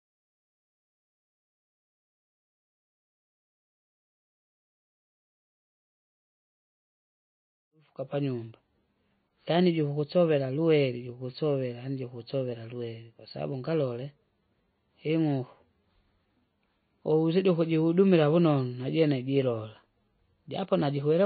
upowifuka panyumba, ingakusovele, wiulinda panyumba, ulinda nasyo ufuka panyumba, yaani jikukusovela luerio ukosovela nje ukusovela lweru kwasabu ngalole! ing'uku, wouzidi ukujihudumira vunonu najene jilora, japo najikwerewa